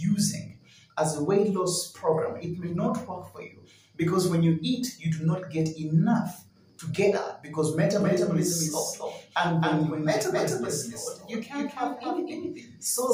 using as a weight loss program, it may not work for you because when you eat, you do not get enough together because metabolism is slowed. And when your metabolism is slowed, you can't have anything